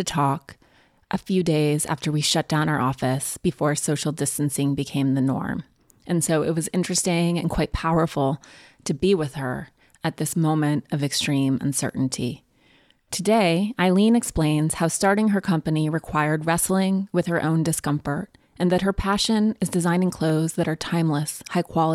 talk, a few days after we shut down our office before social distancing became the norm. And so it was interesting and quite powerful to be with her at this moment of extreme uncertainty. Today, Eileen explains how starting her company required wrestling with her own discomfort and that her passion is designing clothes that are timeless, high quality,